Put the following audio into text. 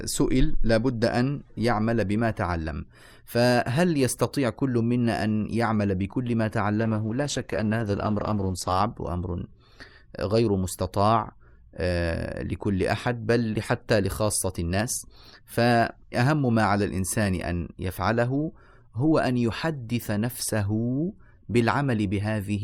سئل لابد أن يعمل بما تعلم فهل يستطيع كل منا أن يعمل بكل ما تعلمه لا شك أن هذا الأمر أمر صعب وأمر غير مستطاع آه، لكل أحد بل حتى لخاصة الناس فأهم ما على الإنسان أن يفعله هو أن يحدث نفسه بالعمل بهذه